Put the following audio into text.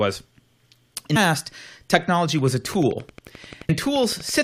was in past technology was a tool and tools sit